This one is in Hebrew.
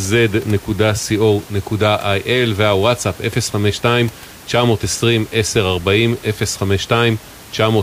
glz.co.il, והוואטסאפ 052-920-1040, 052-920-1040.